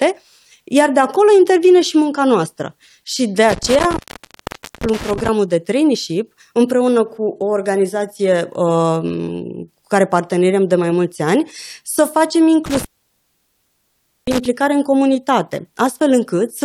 Uh, iar de acolo intervine și munca noastră. Și de programul de traineeship, împreună cu o organizație uh, care parteneriem de mai mulți ani, să facem inclusiv implicare în comunitate, astfel încât să